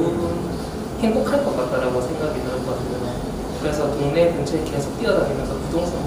좋은 행복할 것 같다라고 생각이 들었거든요. 그래서 동네 근처에 계속 뛰어다니면서 부동산